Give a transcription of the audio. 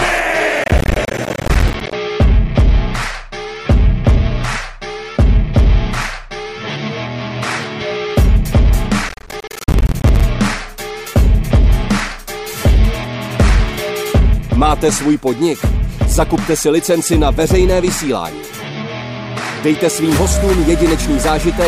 Máte svůj podnik? Zakupte si licenci na veřejné vysílání. Dejte svým hostům jedinečný zážitek